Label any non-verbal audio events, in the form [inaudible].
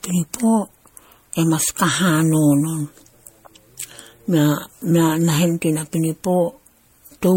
napinipo, e mas ka hanon on. [unintelligible] Nahen tin napinipo, tou